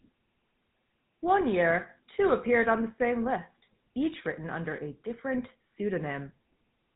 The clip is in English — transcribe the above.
One year, two appeared on the same list, each written under a different pseudonym.